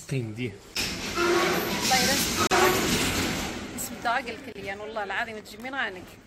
قيم ديه الله الا نسبدا قال لك ليان والله العظيم تجي من غانك